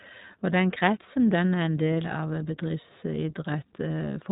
Og den kretsen, den er en del av Bedriftsidrettforbundet.